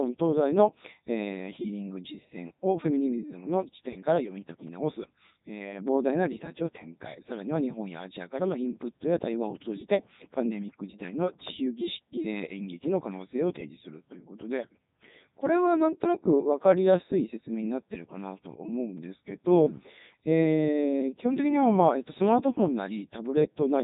今東西の、えー、ヒーリング実践をフェミニズムの地点から読み解き直す。えー、膨大なリサーチを展開。さらには日本やアジアからのインプットや対話を通じて、パンデミック時代の地球儀式礼演劇の可能性を提示するということで、これはなんとなくわかりやすい説明になってるかなと思うんですけど、うん、えー、基本的にはまあ、えっと、スマートフォンなりタブレットな